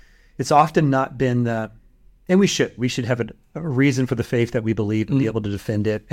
it's often not been the, and we should we should have a, a reason for the faith that we believe and mm-hmm. be mm. able to defend it